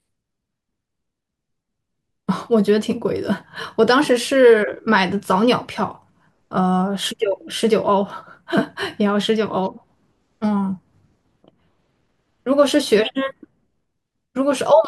我觉得挺贵的。我当时是买的早鸟票，呃，十九十九欧，也要十九欧。嗯，如果是学生，如果是欧